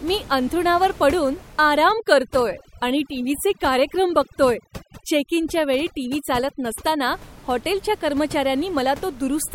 मी अंथरुणावर पडून आराम करतोय आणि टीव्हीचे कार्यक्रम बघतोय. चेक इनच्या वेळी टीव्ही चालत नसताना हॉटेलच्या कर्मचाऱ्यांनी मला तो दुरुस्त